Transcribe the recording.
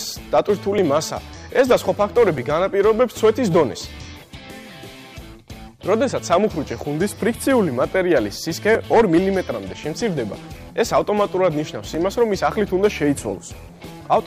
დატვირთული მასა. ეს და სხვა ფაქტორები განაპირობებს ცვეთის დონეს. როდესაც სამუხრუჭე ხუნდის ფრიქციული მატერიალის სისქე 2 მმ-მდე შემცირდება, ეს ავტომატურად ნიშნავს იმას, რომ ის ახლით უნდა შეიცვალოს.